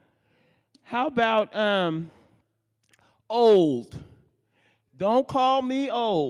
How about um, old? Don't call me old.